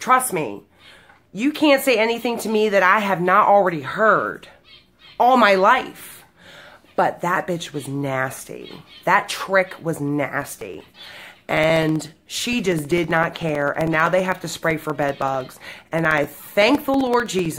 Trust me. You can't say anything to me that I have not already heard all my life. But that bitch was nasty. That trick was nasty. And she just did not care. And now they have to spray for bed bugs. And I thank the Lord Jesus